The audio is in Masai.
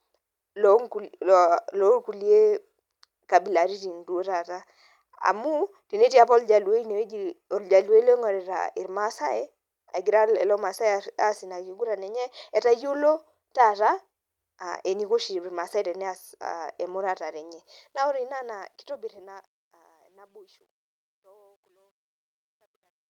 lonkulie abilaitin netayiolo taata eniko irmaasa peas emurata enye na ore ina na kitobir naboisho tonkabilaitin